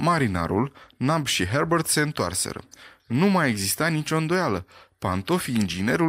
marinarul, Nab și Herbert se întoarseră. Nu mai exista nicio îndoială. Pantofii inginerului